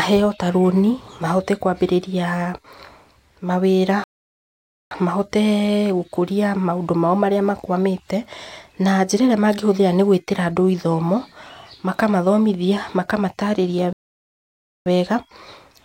maheo ta rũni mahote kwambĩrĩria mawĩra mahote gũkũria maũndũ mao marĩa makwamĩte na njĩra ĩrĩa mangĩhuthĩra nĩ ya gũĩtĩra andũ ithomo makamathomithia makamatarĩrĩa wega